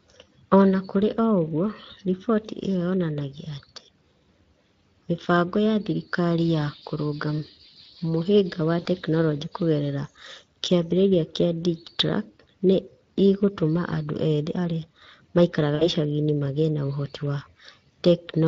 O na kũrĩ ũguo, riboti ĩyo yonanagia atĩ mĩbango ya thirikari ya kũrũnga mũhĩnga wa tekinolonjĩ kũgerera kĩambĩrĩria kĩa DigiTruck nĩ ĩgũtũma andũ ethĩ arĩa maikaraga icagi-inĩ magĩe na ũhoti wa